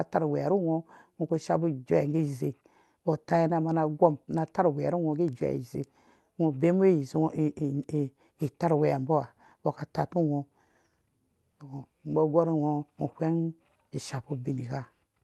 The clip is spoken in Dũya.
tarh uwe nu ngɔ ngɔ ku shapi ijuɛ ha nggɛ zei mbɔ tai na mana gɔm na tarhwe rhu ngɔ tai na mana gɔm na tarhwe rhu ngɔ ijɛu ha zei ngɔ benuwe itarh wɛ mbɔ ha mbɔ ka tarh tungɔ mbɔ gɔr ngɔ ngɔ wheng ishapu ubingha,